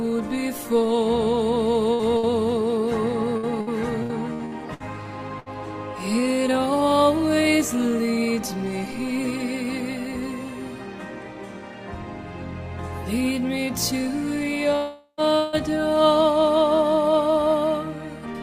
before. It always leads me here. Lead me to your door.